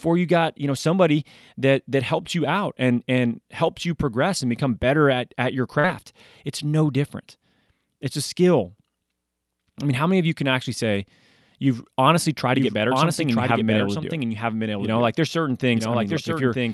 before you got, you know, somebody that that helps you out and and helps you progress and become better at at your craft. It's no different. It's a skill. I mean, how many of you can actually say you've honestly tried to get better at something and you haven't been able to do it? You know, like there's certain things. I mean, look, if you're